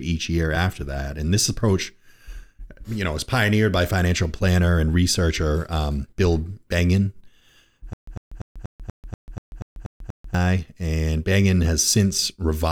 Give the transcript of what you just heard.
each year after that. And this approach, you know, was pioneered by financial planner and researcher um, Bill Bengen. guy, and Bengen has since revised